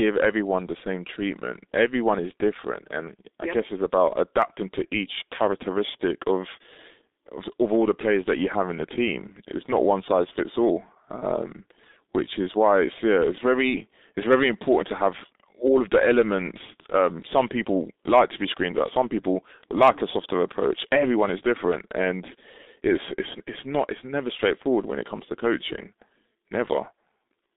give everyone the same treatment. Everyone is different, and I guess it's about adapting to each characteristic of, of, of all the players that you have in the team. It's not one size fits all, um, which is why it's yeah, it's very it's very important to have all of the elements. Um, some people like to be screened out. Some people like a softer approach. Everyone is different, and it's it's it's not it's never straightforward when it comes to coaching. Never.